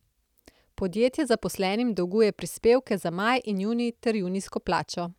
Podjetje zaposlenim dolguje prispevke za maj in junij ter junijsko plačo.